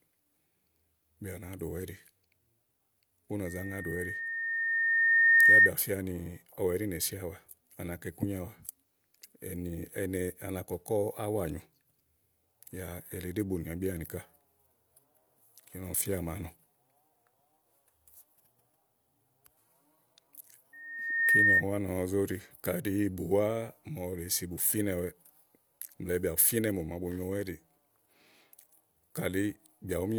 bìà nàáa ɖòwɛ ɛ́ɖi bú à zá ŋa bú nà zá ŋa ɖòwɛ ɛ́ɖi. yá bìà bù fía ni ɔwɛ ɛɖí nèe siáwa, anakɔ ikúnyaáwa, à na kɔkɔ̀ áwà nyo, yá elí ɖí bùnibí áni ká elí ɔmi fíà à màáa nɔ kíni ɔmi wá nɔ zóɖi nì bùwá màa ɔwɔ ɖèe si bù fínɛwɛ, blɛ̀ɛ bìà bù fínɛ mò màa bunyowɛ ɛ́ɖì kàɖi bìà bùú mi